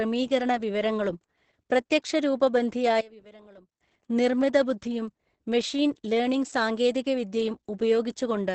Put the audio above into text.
ക്രമീകരണവിവരങ്ങളും പ്രത്യക്ഷരൂപബന്ധിയായ വിവരങ്ങളും, നിർമ്മിതബുദ്ധിയും മെഷീൻ ലേണിങ് സാങ്കേതികവിദ്യയും ഉപയോഗിച്ചുകൊണ്ട്